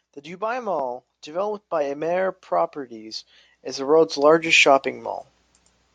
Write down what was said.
The Dubai Mall, developed by Emaar Properties, is the world's largest shopping mall.